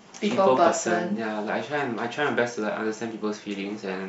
people person ya like I try I try my best to like understand people's feelings and